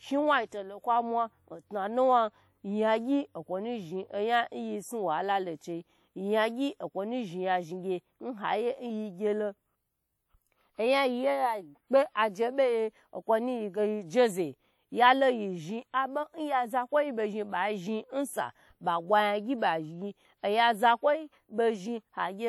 shiwan to lo kwa mwa ntna nuwan yangyi okwo nu zhi oyan yi si wala lo chei, yangyi okwonu zhn ya zhn ha yiya yi gyelo oyan yiye ya kpe aje be ye okwo nu yi ge yi je za yalo ye zhn bo nu ye aje buye okwonu yin ge yi jea yal yi zhn aba ya zakwo yi be zhn ba zhn nsa ba bwa yan gyi ba gye oya zakwo bo zhn ba zhn agye